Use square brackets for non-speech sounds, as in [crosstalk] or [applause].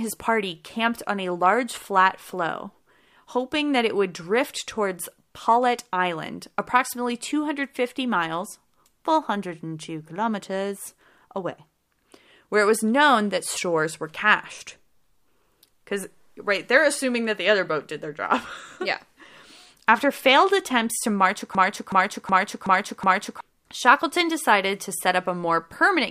his party camped on a large flat floe, hoping that it would drift towards Paulet Island, approximately 250 miles, 402 kilometers away, where it was known that stores were cached. Because, right, they're assuming that the other boat did their job. [laughs] yeah. After failed attempts to march across Shackleton decided to set up a more permanent